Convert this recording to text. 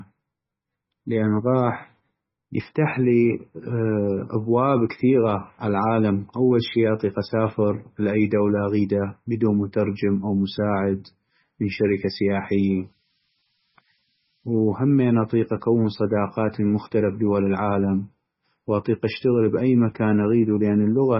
، لان غاح يفتحلي ااااا ابواب كثيغا عالعالم ، اول شي اطيق اسافر لأي دولة اغيدا بدونا مترجم او مساعد من شركة سياحي ، وهمين اطيق اكون صداقات من مختلف دول العالم ، واطيق اشتغل باي مكان اغيدو لأن اللغة